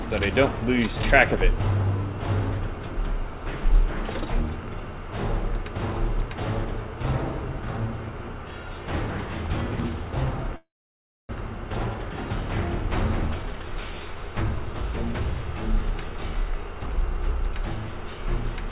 So that I don't lose track of it.